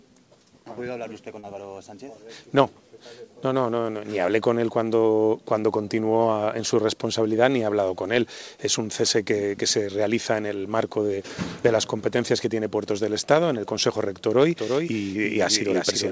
¿Ha podido hablar usted con Álvaro Sánchez? No, no, no, no, ni hablé con él cuando, cuando continuó en su responsabilidad, ni he hablado con él. Es un cese que, se realiza en el marco de, las competencias que tiene Puertos del Estado, en el Consejo Rector hoy, y, ha sido el presidente de Puertos